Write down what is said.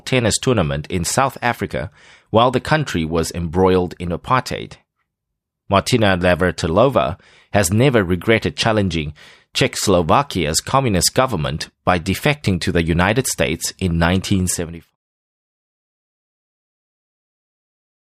tennis tournament in South Africa while the country was embroiled in apartheid. Martina Navratilova has never regretted challenging Czechoslovakia's communist government by defecting to the United States in 1975, but she wishes she had been able to persuade